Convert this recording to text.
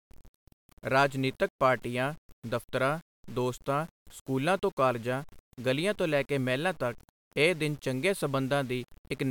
ਰਾਜਨੀਤਕ ਪਾਰਟੀਆਂ, ਦਫ਼ਤਰਾਂ, ਦੋਸਤਾਂ, ਸਕੂਲਾਂ ਤੋਂ ਕਾਲਜਾਂ, ਗਲੀਆਂ ਤੋਂ ਲੈ ਕੇ ਮਹਿਲਾਂ ਤੱਕ ਇਹ ਦਿਨ ਚੰਗੇ ਸਬੰਧਾਂ ਦੀ ਇੱਕ